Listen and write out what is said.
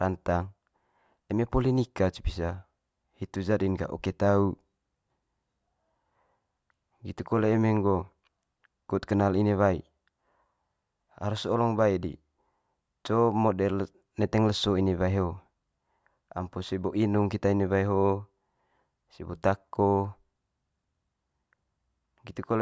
rantang eme poli nika cepisa hitu jadi'n ga oke tau nggitu kole eme nggo kut kenal inewai harus olong bae di co model neteng leso inewai ho, am po sebo inung keta inewai ho sebo tako. Nggitu kole